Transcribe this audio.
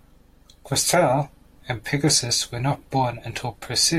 Chrysaor and Pegasus were not born until Perseus